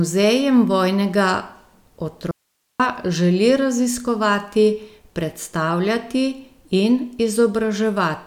Muzejem vojnega otroštva želi raziskovati, predstavljati in izobraževati.